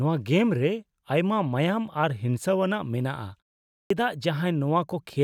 ᱱᱚᱶᱟ ᱜᱮᱢᱨᱮ ᱟᱭᱢᱟ ᱢᱟᱸᱭᱟᱸᱝ ᱟᱨ ᱦᱤᱸᱥᱟᱹᱣᱟᱱᱟᱜ ᱢᱮᱱᱟᱜᱼᱟ ᱾ ᱪᱮᱫᱟᱜ ᱡᱟᱦᱟᱭ ᱱᱚᱣᱟᱠᱚ ᱠᱷᱮᱞᱼᱟ